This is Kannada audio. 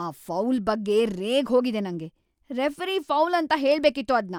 ಆ ಫೌಲ್‌ ಬಗ್ಗೆ ರೇಗ್‌ ಹೋಗಿದೆ ನಂಗೆ! ರೆಫರಿ ಫೌಲ್‌ ಅಂತ ಹೇಳ್ಬೇಕಿತ್ತು ಅದ್ನ.